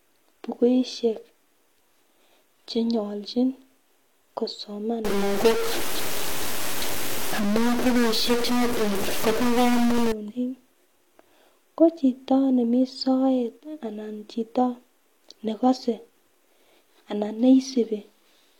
bukushek chenyolchin kosoman lokok amun bukushek chotet kobo komonut missing', ko chito nemii soet anan ko nekose anan neisibi